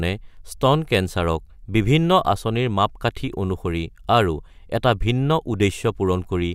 স্তন কেন্সাৰক বিভিন্ন আঁচনিৰ মাপকাঠী অনুসৰি আৰু এটা ভিন্ন উদ্দেশ্য পূৰণ কৰি